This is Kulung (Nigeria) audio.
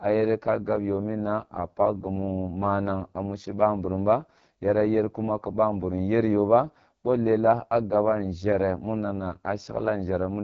yere ka gab yo mma a pakh gimu manang a musho bamburum ba yara yer kuma ki ba mburum yer kuma ki ba mburum yeryo ba bo lela a gaba nzere munana a shagha nʒhere mulo